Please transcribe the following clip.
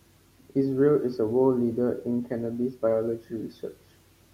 Israel is a world leader in cannabis biology research